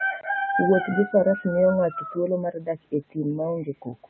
Wuoth gi faras miyo ng'ato thuolo mar dak e thim ma onge koko.